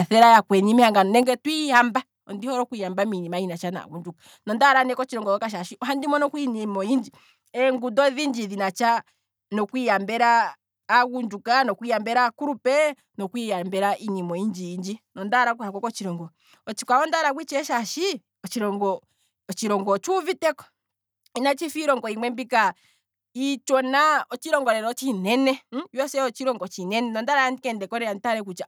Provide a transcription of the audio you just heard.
kwathela yakweni mehangano nenge twiyamba, ondi hole okwiiyamba miinima yinatsha naagundjuka, nondala ne kotshilongo hoka molwaashi ohandi monoko iinima oyindji, eengundu odhindji dhinatsha nokwiiyambela aagundjuka, nokwiiyambela aakulupe, nokwiiyambela iinima oyindji yindji nondaala oku hako kotshilongo ho, otshikwawo itshewe ondaalako shaashi otshilongo, otshilongo otshuuviteko, ina tshifa iilongo yimwe mbika iitshonaa, otshilongo lela otshinene, usa otshilongo otshineneno ndaala ndike endeko lela ndi tale kutya